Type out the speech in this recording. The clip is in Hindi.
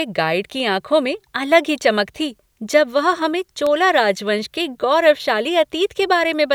गाइड की आँखों में अलग ही चमक थी जब वह हमें चोला राजवंश के गौरवशाली अतीत के बारे में